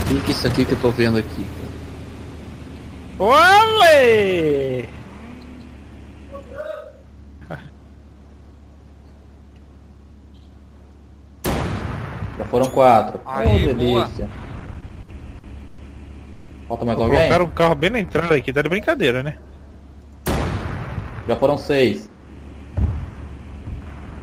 O que é isso aqui que eu tô vendo aqui, cara? Olê! Já foram quatro. Aí, oh, delícia. Boa. Falta mais alguém? Colocaram um carro bem na entrada aqui, tá de brincadeira, né? Já foram seis.